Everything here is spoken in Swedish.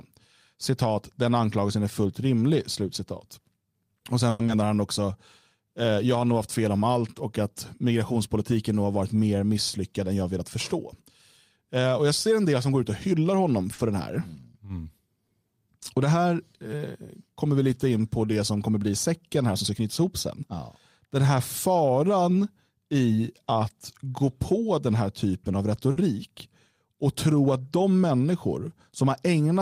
Citat, den anklagelsen är fullt rimlig, slutcitat. Och sen menar han också, eh, jag har nog haft fel om allt och att migrationspolitiken nog har varit mer misslyckad än jag har velat förstå. Eh, och jag ser en del som går ut och hyllar honom för den här. Mm. Och det här eh, kommer vi lite in på det som kommer bli säcken här som ska knytas ihop sen. Ja den här faran i att gå på den här typen av retorik och tro att de människor som har ägnat